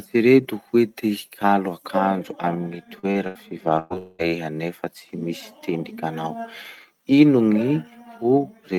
Eritsereto heo te hikalo akanjo amy gny toera fivarota iha nefa tsy misy tendriky anao. Ino gny ho